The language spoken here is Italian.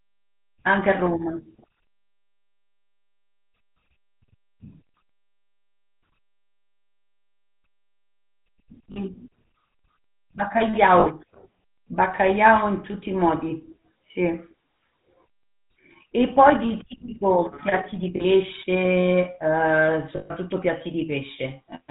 anche a Roma. Sì. Baccaiau, baccaiau in tutti i modi, sì. E poi di tipo piatti di pesce, eh, soprattutto piatti di pesce,